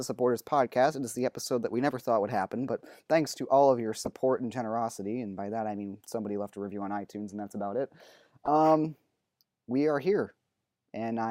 Supporters Podcast. It is the episode that we never thought would happen, but thanks to all of your support and generosity, and by that I mean somebody left a review on iTunes, and that's about it. Um, we are here, and I